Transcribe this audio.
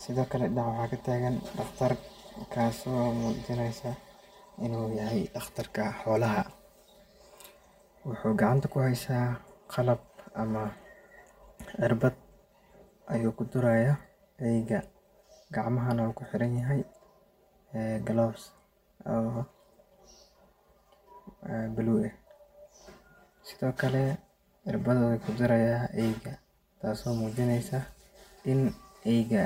Sidoo kale dhinaca waxaa ka taagan dhakhtar, kaas oo muujinayo inuu yahay dhakhtarka xoolaha. Wuxuu gacanta ku hayaa qalab ama cirbad uu ku durayo eyga, gacmuhuna waxaa ku xiranyihiin gloves buluug ah. Sidoo kale irbadda ayuu ku durayaa eyga taas oo muujinayso in eyga